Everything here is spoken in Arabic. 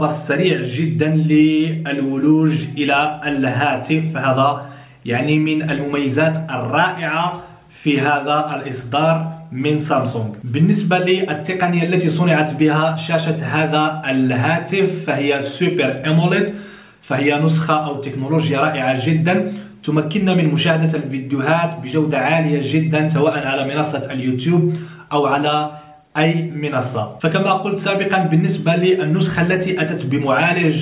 سريع جدا للولوج إلى الهاتف هذا يعني من المميزات الرائعة في هذا الإصدار من سامسونج بالنسبة للتقنية التي صنعت بها شاشة هذا الهاتف فهي سوبر أموليد فهي نسخة أو تكنولوجيا رائعة جدا تمكننا من مشاهدة الفيديوهات بجودة عالية جدا سواء على منصة اليوتيوب أو على أي منصة فكما قلت سابقا بالنسبة للنسخة التي أتت بمعالج